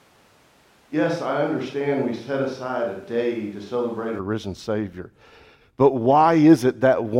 Yes, I understand we set aside a day to celebrate a risen Savior, but why is it that